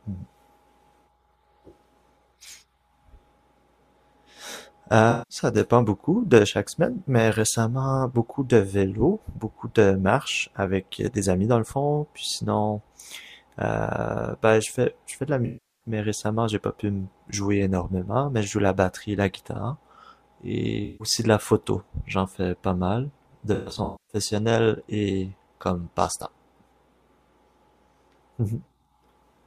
mhm. Euh, ça dépend beaucoup de chaque semaine, mais récemment, beaucoup de vélo, beaucoup de marches avec des amis dans le fond, puis sinon, Euh, ben, je fais, je fais de la mais récemment, j'ai pas pu m- jouer énormément, mais je joue la batterie, la guitare et aussi de la photo. J'en fais pas mal de façon professionnelle et comme passe-temps. Mhm.